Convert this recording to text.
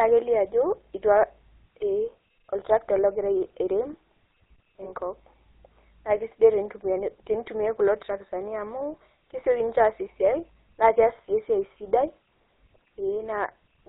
naa kelio ajo itu aka ee oltrakta logira airem enkop naa kesidai tenitumiani tenitumiai kulo traktani amu kesioki ninje aas esiai naake ees sii esiai sidai ee naa